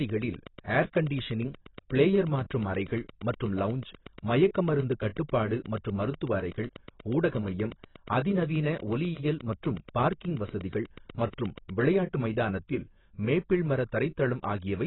வசதிகளில் air conditioning, player மாற்றும் அறைகள் மற்றும் லவுஞ்ச், மயக்கமருந்து கட்டுப்பாடு மற்றும் மருத்துவ அறைகள், ஊடக மையம், அதிநவீன ஒலியியல் மற்றும் பார்க்கிங் வசதிகள் மற்றும் விளையாட்டு மைதானத்தில் மேப்பிள் மர தரைத்தளம் ஆகியவை